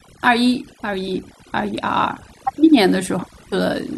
二一、二一、二一、二二、二一年的时候去了